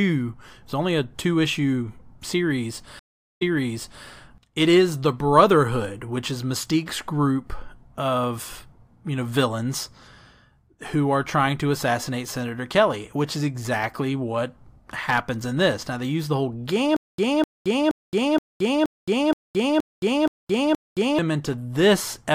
it's only a two issue series. It is the Brotherhood, which is Mystique's group of you know villains who are trying to assassinate Senator Kelly, which is exactly what happens in this. Now, they use the whole gambit them into this